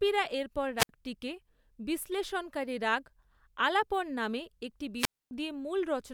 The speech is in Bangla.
এরপর রাগটিকে বিশ্লেষণকারী রাগ আলাপন নামে একটি দিয়ে মূল